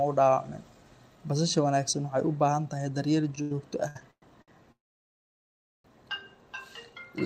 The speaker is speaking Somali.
u dhaawacmin. Basasha wanaagsan waxay u baahan tahay daryeel joogto ah